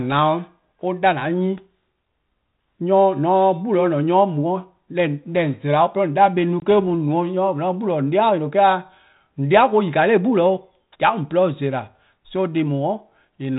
'nyineor 'weh, or 'da an ' nyne 'weh, :mor :on se 'de 'gbu :ne :mor nyor mu 'de deh :on zela-or :gwluh' or 'hye-a no eh-: or mu no-'. Mor :on 'dei' mu 'de :gbu, or mu 'o 'dei or-: yi 'nor 'gbu 'o :chea'-a mu :on gwluh zela:. so, deh+ :daa :en